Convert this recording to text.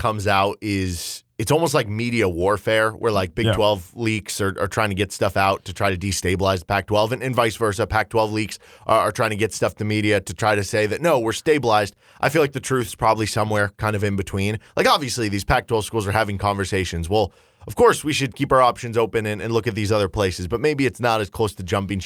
comes out is it's almost like media warfare where like Big yeah. 12 leaks are, are, trying to get stuff out to try to destabilize Pac 12 and, and, vice versa. Pac 12 leaks are, are, trying to get stuff to media to try to say that no, we're stabilized. I feel like the truth's probably somewhere kind of in between. Like, obviously, these Pac 12 schools are having conversations. Well, of course, we should keep our options open and, and look at these other places, but maybe it's not as close to jumping